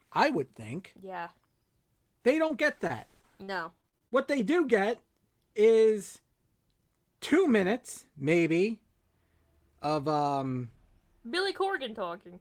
I would think. Yeah. They don't get that. No. What they do get is two minutes, maybe, of um Billy Corgan talking.